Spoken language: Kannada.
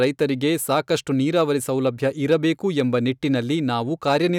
ರೈತರಿಗೆ ಸಾಕಷ್ಟು ನೀರಾವರಿ ಸೌಲಭ್ಯ ಇರಬೇಕು ಎಂಬ ನಿಟ್ಟಿನಲ್ಲಿ ನಾವು